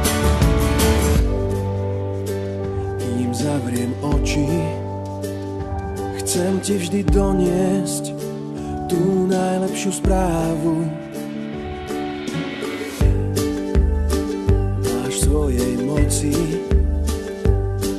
zavriem oči Chcem ti vždy doniesť tú najlepšiu správu Máš svojej moci